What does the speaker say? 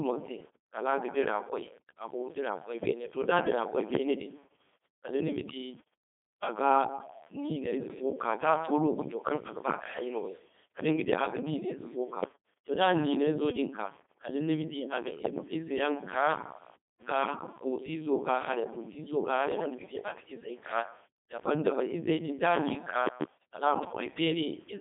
boŋ se kala aga dira kwaay a goo ga dira kwaay beene. To d'a dira kwaay beene din, kala nima di aga niinay ze fo ka d'a to lokaco kaŋ aga ba ka hay nooya. Kaliŋ ga di aga niinay ze fo ka. D'a na niinay zo din ka, niga di aga ize yaŋ k'a gaa koosi izo ga haray, bundu izo ga haray no niga di aga izey ka daban daban izey din d'a ni ka, kala ama kwaay beene